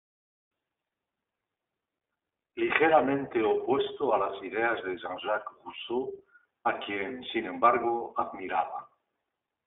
Ligeramente opuesto a las ideas de Jean-Jacques Rousseau a quien, sin embargo, admiraba.